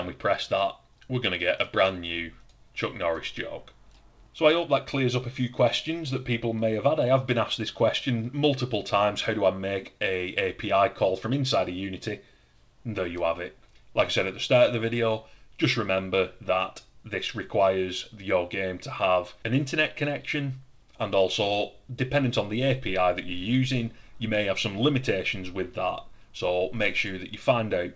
we press that, we're going to get a brand new Chuck Norris joke. So I hope that clears up a few questions that people may have had. I have been asked this question multiple times, how do I make a API call from inside of Unity? And there you have it. Like I said at the start of the video, just remember that this requires your game to have an internet connection and also dependent on the API that you're using, you may have some limitations with that. So make sure that you find out